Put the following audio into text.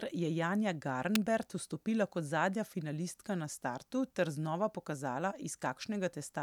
je Janja Garnbert vstopila kot zadnja finalistka na startu ter znova pokazala, iz kakšnega testa